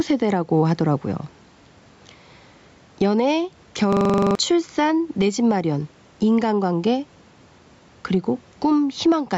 세대라고 하더라고요. 연애, 결혼, 출산, 내 집 마련, 인간관계, 그리고 꿈, 희망까지.